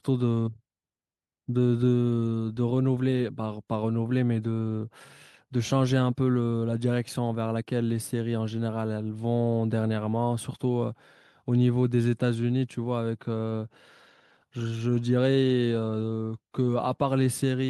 de de, de, de renouveler, par pas renouveler, mais de, de changer un peu le, la direction vers laquelle les séries en général elles vont dernièrement, surtout euh, au niveau des États-Unis, tu vois, avec, euh, je, je dirais euh, que à part les séries,